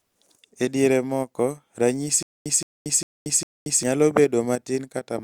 e diere moko, ranyisi nyalo bedo matin kata